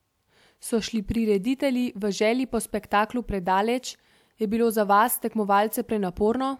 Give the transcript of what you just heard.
So šli prireditelji v želji po spektaklu predaleč, je bilo za vas, tekmovalce, prenaporno?